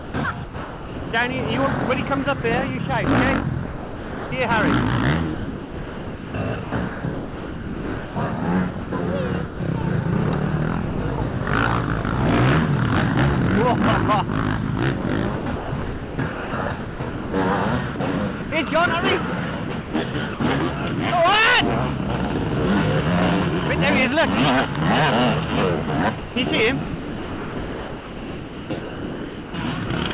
Danny, when he comes up here, you shout, okay? Here, Harry. It's John, Harry. you see him?